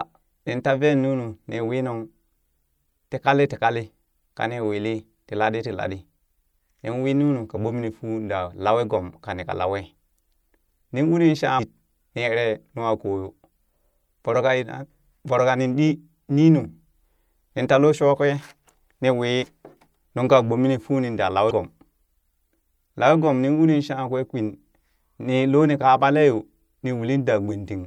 kanin tavee nunu ni wi nuŋ ti kali ti kali ka ni wili ti laɗii tii laɗii nin wii nunu ka gbomeni fuu daa lawee gom kani ka lawee, nin uri shangha did ni eree nuŋwa ko yoo voro idan voro ka nin ɗii ninu nintaa loo shuwa kwee ni wi nunka gbome ni fuu ni daa lawee gom, lawee gom nin uni shangha kwee kwin ni loo ni ka aɓa lee yo ni uli ɗaa gbwintin